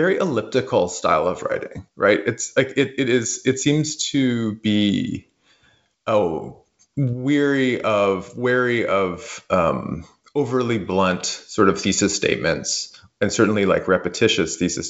very elliptical style of writing, right? It's like it it is. It seems to be, oh, weary of wary of um, overly blunt sort of thesis statements and certainly like repetitious thesis